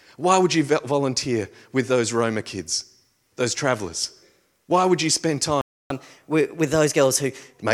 Why would you volunteer with those Roma kids, those travelers? Why would you spend time with, those girls who, made